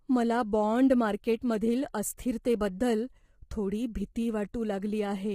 मला बाँड मार्केटमधील अस्थिरतेबद्दल थोडी भीती वाटू लागली आहे.